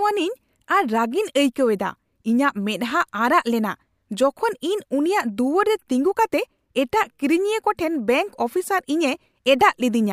ᱟᱨ ᱨᱟᱹᱜᱤᱧ ᱟᱹᱭᱠᱟᱹᱣ ᱠᱮᱫᱟ, ᱤᱧᱟᱹᱜ ᱢᱮᱫᱦᱟ ᱟᱨᱟᱜ ᱞᱮᱱᱟ ᱡᱚᱠᱷᱮᱡ ᱤᱧ ᱩᱱᱤᱭᱟᱜ ᱫᱩᱣᱟᱹᱨ ᱨᱮ ᱛᱤᱸᱜᱩ ᱠᱟᱛᱮ ᱮᱴᱟᱜ ᱠᱤᱨᱤᱧᱤᱭᱟᱹ ᱠᱚᱴᱷᱮᱱ ᱵᱮᱝᱠ ᱚᱯᱷᱤᱥᱟᱨ ᱤᱧᱮ ᱮᱸᱰᱟᱜ ᱞᱤᱫᱤᱧᱟ